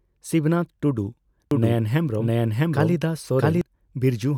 Sibnath Tudu, Nayan Hembrom, Kalidas Soren, Birju